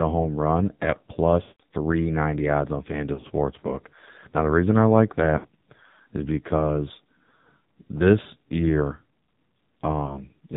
a home run at plus 390 odds on FanDuel Sportsbook. Now, the reason I like that is because this year, um,